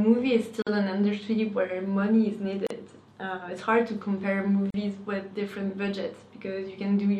movie is still an industry where money is needed. Uh, it's hard to compare movies with different budgets because you can do